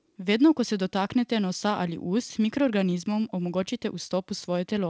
Vedno, ko se dotaknete nosa ali ust, mikroorganizmom omogočite vstop v svoje telo.